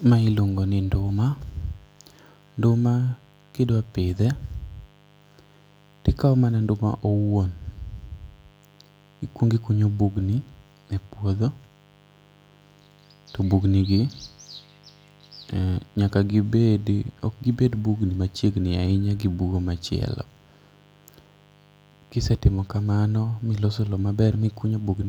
Mae iluongo ni nduma, nduma kidwa pidhe to ikawo mana nduma owuon. Ikuongo ikunyo bugni e puodho to bugnigi nyaka gibed, ok gibed bugni machiegni ahinya gi bugo machielo. Ka isetimo kamano miloso lowo maber mikunyo bugni